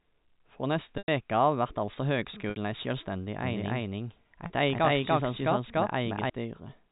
Frå neste veke av vert altså høgskulen ei sjølvstendig eining , eit eige aksjeselskap med eige styre.